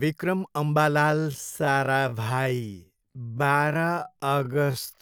विक्रम अम्बालाल साराभाई, बाह्र अगस्त